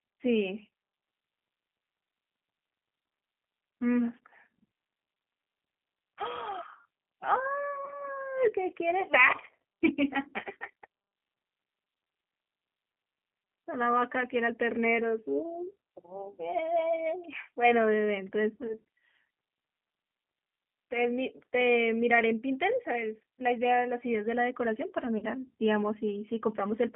sí. Mm, es- ¡Ah! ¡Ay! ¿Qué quieres? A la vaca que era el ternero. su- Bueno, bebé, entonces pues te, mi- te miraré en Pinterest, ¿sabes? La idea de las ideas de la decoración para mirar, digamos, si, si compramos el